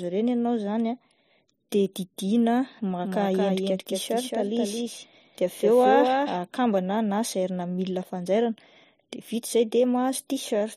ireny ianao zany ah de didina maka endrika tiserta ilay izy de avy eo ah akambana na zairina amin'ny milina fanjairana de vita izay ah de mahazo tiserta.